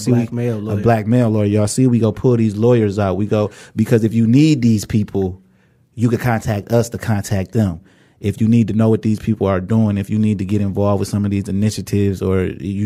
see, black we, male lawyer. a black male lawyer. Y'all see, we go pull these lawyers out. We go because if you need these people, you can contact us to contact them. If you need to know what these people are doing, if you need to get involved with some of these initiatives, or you